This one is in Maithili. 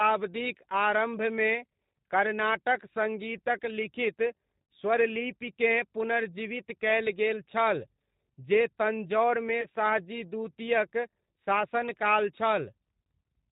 शताब्दीक आरम्भमे कर्नाटक सङ्गीतक लिखित स्वरलिपिकेँ पुनर्जीवित कयल गेल छल जे तञ्जौरमे शाहजी द्वितीयक शासन काल छल।